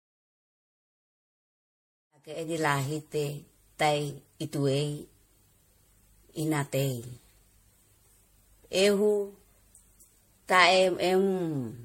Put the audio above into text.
nisopalale upake enilahite tai ituwei inatei, ehu tae em